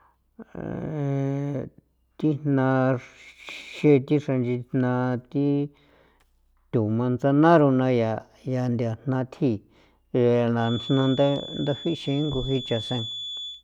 jna thji jna xee thi xra nchena thi tho manzanarona yaa yaa ndanathjin ngee nda nde dnajixingo jii chasen.